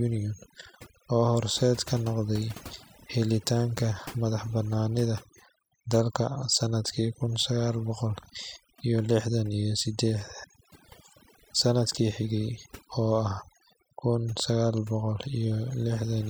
heli karaa xog muhiim ah oo ku saabsan shaqooyinka banaan, adeegyada caafimaadka, waxbarashada iyo qorsheyaasha horumarinta ee dowladda. Adeegyada kale ee muhiimka ah waxaa ka mid ah bixinta cabashooyin rasmi ah, raadinta dacwado maxkamadeed, iyo codsashada warqadda police clearance.